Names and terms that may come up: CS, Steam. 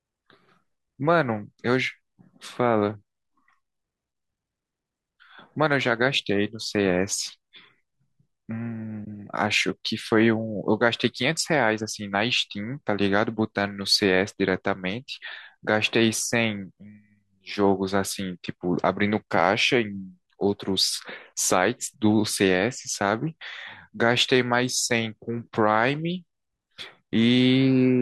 Mano, eu... j- Fala. Mano, eu já gastei no CS. Hum, acho que foi um... Eu gastei 500 reais, assim, na Steam, tá ligado? Botando no CS diretamente. Gastei 100 em jogos, assim, tipo, abrindo caixa em outros sites do CS, sabe? Gastei mais 100 com Prime e